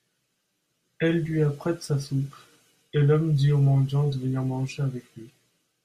Elle lui apprête sa soupe, et l'homme dit au mendiant de venir manger avec lui.